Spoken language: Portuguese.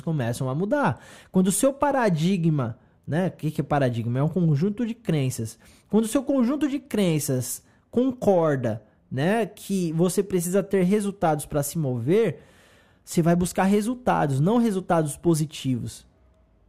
começam a mudar. Quando o seu paradigma né? O que é paradigma? É um conjunto de crenças. Quando o seu conjunto de crenças concorda né, que você precisa ter resultados para se mover, você vai buscar resultados, não resultados positivos.